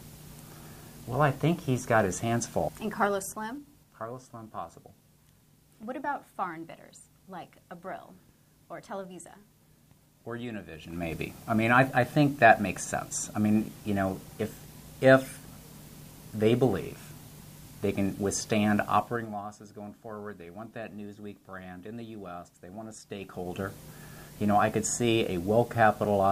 Well, I think he's got his hands full. And Carlos Slim? Carlos Slim, possible. What about foreign bidders, like Abril or Televisa? or Univision maybe. I mean, I, I think that makes sense. I mean, you know, if if they believe they can withstand operating losses going forward, they want that Newsweek brand in the U.S. They want a stakeholder. You know, I could see a well-capitalized